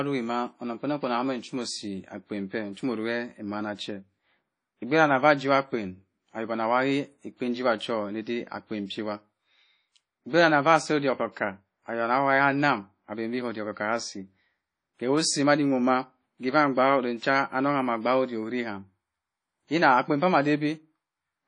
ayorri ma onnon kpannan kpa ohami eden chamo si akpen pẹ chomo orohi emanna che obgh danni ava jiwa akpen ayok danni awki akpen jiwa chọ anna da akpen pọwa obgh danni ava si odik okka-okka ayok awagi ka nnam obi kor okdik okko-okka ka si kewo si madin nwowa ma iva nnbaak-o aden sa onnon obaaki ọttọk owuri bham yinna akpen pa adabi